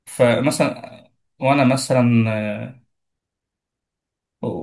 فمثلا وأنا مثلا آه،